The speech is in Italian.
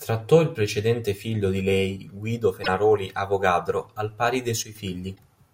Trattò il precedente figlio di lei Guido Fenaroli Avogadro al pari dei suoi figli.